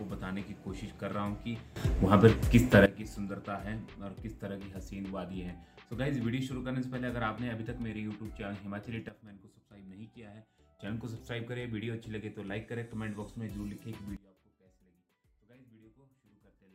बताने की कोशिश कर रहा हूँ कि वहाँ पर किस तरह की सुंदरता है और किस तरह की हसीन वादी है सो so गाइज वीडियो शुरू करने से पहले अगर आपने अभी तक मेरे YouTube channel Himachali tough man को सब्सक्राइब नहीं किया है चैनल को सब्सक्राइब करें वीडियो अच्छी लगे तो लाइक करें कमेंट बॉक्स में जरूर लिखें कि वीडियो आपको कैसी लगी तो गाइज वीडियो को शुरू करते हैं